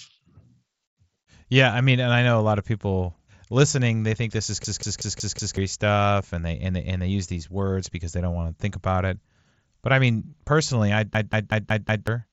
Yeah, I mean, and I know a lot of people listening, they think this is kind theory stuff and they and they and they use these words because they don't want to think about it. But I mean, personally, I, Twitter